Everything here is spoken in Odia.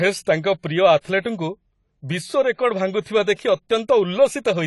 ତାଙ୍କ ପ୍ରିୟ ଆଥଲେଟ୍‌ଙ୍କୁ ବିଶ୍ୱ ରେକର୍ଡ ଭାଙ୍ଗୁଥିବା ଦେଖି ଅତ୍ୟନ୍ତ ଉଲ୍ଲସିତ